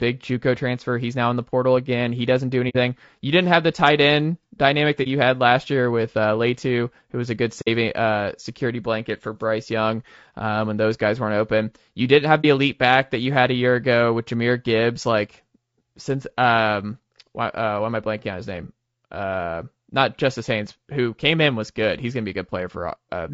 big Juco transfer. He's now in the portal again. He doesn't do anything. You didn't have the tight end dynamic that you had last year with uh, Latu, who was a good saving uh, security blanket for Bryce Young um, when those guys weren't open. You didn't have the elite back that you had a year ago with Jahmyr Gibbs. Like, since. Um, why, uh, why am I blanking on his name? Uh, not Justice Haynes, who came in was good. He's gonna be a good player for. Uh,